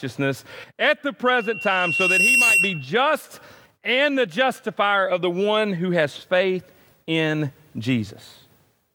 righteousness at the present time so that he might be just and the justifier of the one who has faith in Jesus.